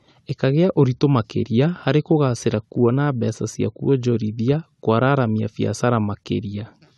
Ĩkagĩa ũritũ makĩria harĩ kugacĩra kwona mbeca cia kwonjorithia kwararamia biacara makĩria